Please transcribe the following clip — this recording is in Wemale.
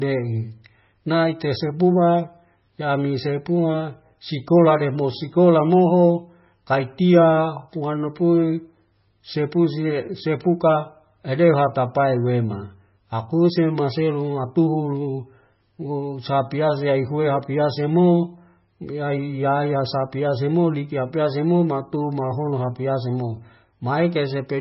de nai te sepuha yami sepuha sikola demo sikola moho kai tia puana pue sepu se sepuka aede huatapae wema. akuse maselo atuhu luhur wuhu sapiaza yayhue hapiase mo me ae yaya sapiaze mo liki apeaze mo maktu mahono hapiaze mo. mai kezep